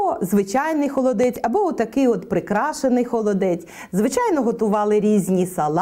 звичайний холодець, або такий от прикрашений холодець. Звичайно, готували різні